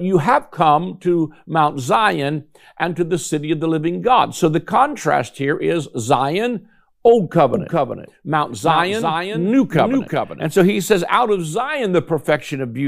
you have come to Mount Zion and to the city of the living God. So the contrast here is Zion, Old Covenant, Mount Zion, New Covenant. And so he says, Out of Zion the perfection of